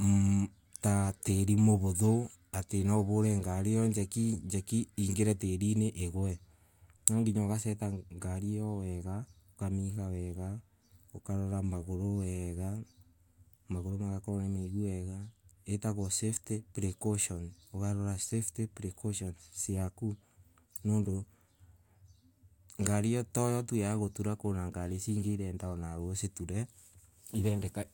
Tatiri mohotho, ati nwahore ngari io jeki ingire tirina igwe nwanginya ogaseta ngari io wega ukamiga wega ukamiga wega. ukarora magoro wega magoro magakorwo nimeigu wega etagwo safety precaution orarora safety precaution siaku, nondo ngari toyo tu ya gotura kwina ngari sianga irenda onawe asiture irendeka